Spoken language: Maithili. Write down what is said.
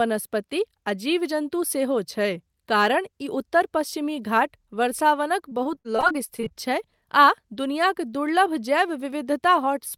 वनस्पति आ जीव जन्तु सेहो छै कारण ई उत्तर पश्चिमी घाट वर्षावनक बहुत लग स्थित छै आ दुनियाक दुर्लभ जैव विविधता